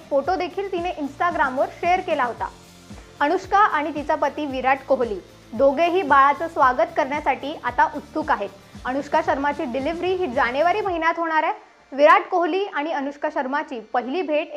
photo देखील तिने इंस्टाग्रामवर शेअर केला होता अनुष्का आणि तिचा पती विराट कोहली दोघेही बाळाचं स्वागत करण्यासाठी आता उत्सुक आहेत अनुष्का शर्माची डिलिव्हरी ही जानेवारी महिन्यात होणार आहे विराट कोहली आणि अनुष्का शर्माची पहिली भेट